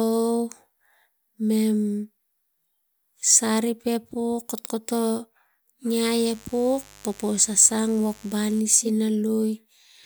kau, mem sarip e puk kotkoto iai e puk popopous a sang, wok banis ina lui